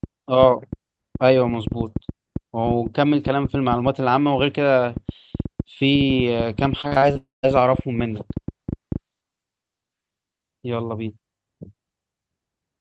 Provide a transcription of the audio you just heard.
أه أيوه مظبوط ونكمل كلام في المعلومات العامة وغير كده في آه، كام حاجة عايز عايز أعرفهم منك يلا بينا